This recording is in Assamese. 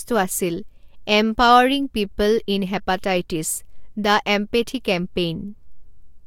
আছিল empowering people in hepatitis the empathy campaign.